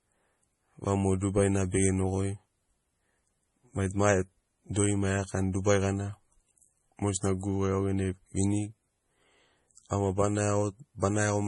vau mogo dubai na begeno goi matu ma dori ma erakani dubai gana mogesina gurugari au gene vinigu au maki bana iagoma